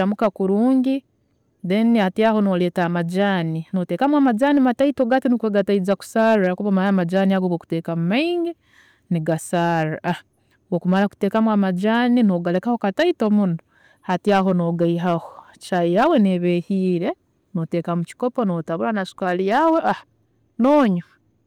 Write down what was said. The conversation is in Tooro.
kurungi, then hati aho noreeta amajaani, noteekamu amajaani mataito gati garemwe kusaarra habwokuba omanyire amajaani ago obu okuteekamu maingi nigasaarra, obu okumara kuteekamu amajaani nogarekaho kataito muno, hati aho nogaihaho caayi yaawe neba ehiire, noteeka mukikopo notabura na sukaari yaawe, nonywa.